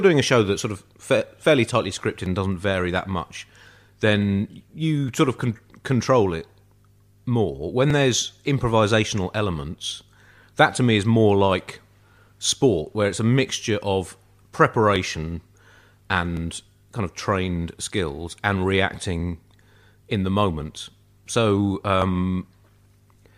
doing a show that's sort of fa- fairly tightly scripted and doesn't vary that much, then you sort of con- control it more. When there's improvisational elements, that to me is more like sport where it's a mixture of preparation and kind of trained skills and reacting in the moment. So, um,